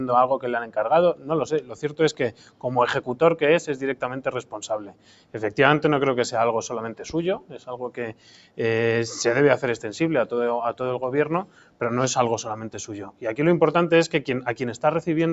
algo que le han encargado, no lo sé. Lo cierto es que como ejecutor que es, es directamente responsable. Efectivamente no creo que sea algo solamente suyo, es algo que eh, se debe hacer extensible a todo, a todo el gobierno, pero no es algo solamente suyo. Y aquí lo importante es que quien, a quien está recibiendo